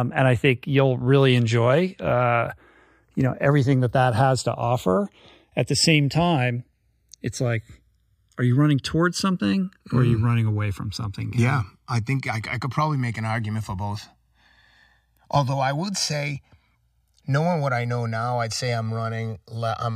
and I think you'll really enjoy, uh, you know, everything that that has to offer. At the same time, it's like, are you running towards something or are you mm. running away from something? Ken? Yeah, I think I, I could probably make an argument for both. Although I would say knowing what I know now, I'd say I'm running le-